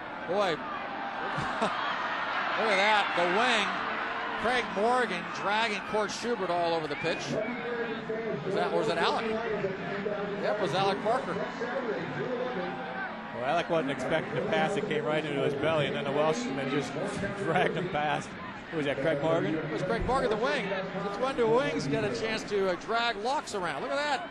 Boy, look at that. The wing. Craig Morgan dragging Kort Schubert all over the pitch. Was that was it Alec? Yep, was Alec Parker. Well, Alec wasn't expecting the pass. It came right into his belly, and then the Welshman just dragged him past. Who was that, Craig Morgan? It was Craig Morgan, the wing. It's when wings get a chance to uh, drag locks around. Look at